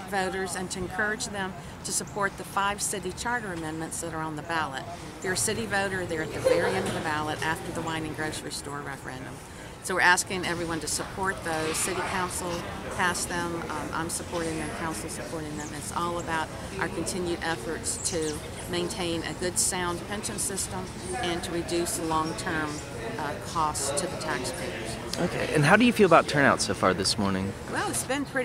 voters and to encourage them to support the five city charter amendments that are on the ballot. If you're a city voter, they're at the very end of the ballot after the wine and grocery store referendum. So we're asking everyone to support those. City Council passed them. Um, I'm supporting them. Council supporting them. It's all about our continued efforts to maintain a good sound pension system and to reduce long-term uh, costs to the taxpayers. Okay, and how do you feel about turnout so far this morning? Well, it's been pretty,